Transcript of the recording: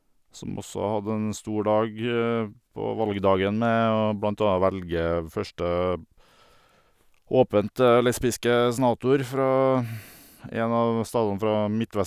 Som også hadde en stor dag på valgdagen med å blant anna velge første åpent lesbiske senator fra en av statene fra Midtvesten.